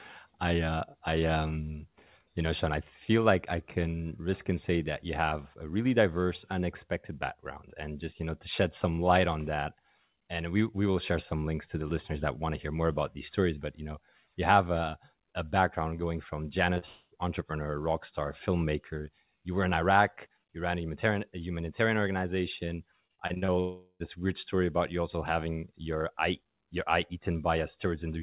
I, uh, I, um, you know, Sean, I feel like I can risk and say that you have a really diverse, unexpected background, and just you know to shed some light on that. And we we will share some links to the listeners that want to hear more about these stories. But you know, you have a a background going from janitor entrepreneur, rock star, filmmaker. You were in Iraq, you ran a humanitarian, a humanitarian organization. I know this weird story about you also having your eye your eye eaten by a steroids induced